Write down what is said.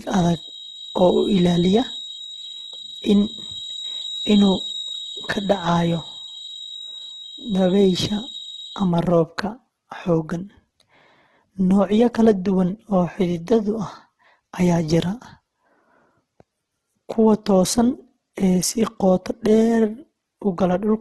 adag oo u ilaaliya inuu ka dhacayo dabaysha ama roobabka xooggan. Noocyo kala duwan oo xididdo ah ayaa jira: kuwa toosan ee si qoto dheer u gala dhulka,